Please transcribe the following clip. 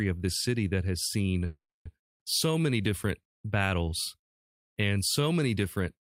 of this city that has seen so many different battles and so many different